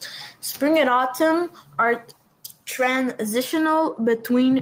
Spring and autumn are transitional between